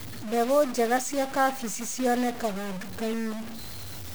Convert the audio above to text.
Mbegũ njega cia kabici cionekanaga nduka-inĩ.